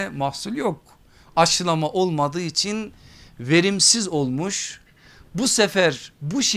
mahsul yok aşılama olmadığı için verimsiz olmuş. Bu sefer bu